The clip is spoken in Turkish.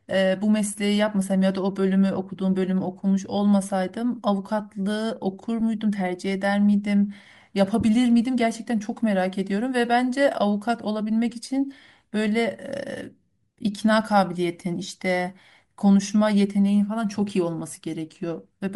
e, bu mesleği yapmasam ya da o bölümü okuduğum bölümü okumuş olmasaydım avukatlığı okur muydum, tercih eder miydim, yapabilir miydim gerçekten çok merak ediyorum ve bence avukat olabilmek için böyle e, ikna kabiliyetin işte konuşma yeteneğin falan çok iyi olması gerekiyor ve